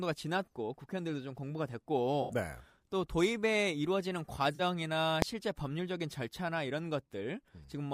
지났고 국회의원들도 좀 공부가 됐고 네. 또 도입에 이루어지는 과정이나 실제 법률적인 절차나 이런 것들 음. 지금 뭐